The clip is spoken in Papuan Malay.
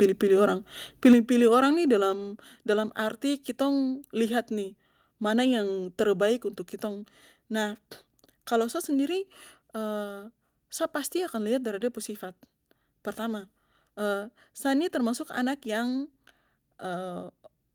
pilih pilih orang, pilih pilih orang nih dalam dalam arti kitong lihat nih mana yang terbaik untuk kitong nah kalo sa sendiri sa pasti akan liat dari de pu sifat pertama sa ni anak yang